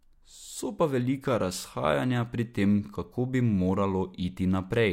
So pa velika razhajanja pri tem, kako bi moralo iti naprej.